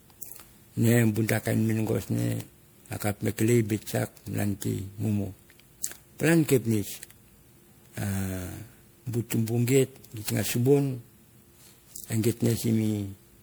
ne be oh kain minagos a kap no kelei bit kutch malan te mumu pian kepnitch be tumbu git ge suswong en git sim me